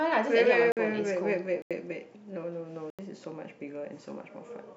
wait wait wait wait wait wait no no no this is so much bigger and so much more fun